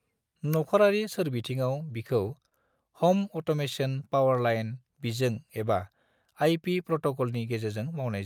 नखरारि सोरबिथिंआव बिखौ हम अट'मेसन पावारलाइन बिजों एबा आइपि प्रट'कलनि गेजेरजों मावनाय